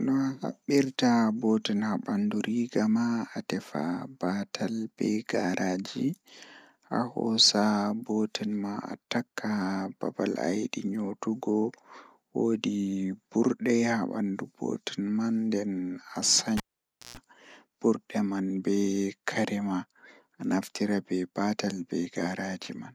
ayiɗi So mi sewde button e sare, naftu needle e rewtu. Hokka button nder sare, so o waawataa wuroo. Fiyaa needle ngal e sare ngol ndiyam e button ɗum ngam. Jooɗi moƴƴi kadi ngondol ngal. So mi waɗi ngal njamaaji Naftu heɓde thread ngol